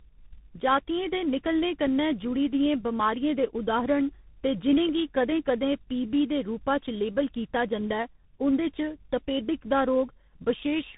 जातियें दे निकलने कन्नै जुड़ी दियें बमारियें दे उदाहारण, ते जि'नें गी कदें कदें पीबी दे रूपा च लेबल कीता जंदा ऐ, उं'दे च तपेदिक दा रोग, बशेश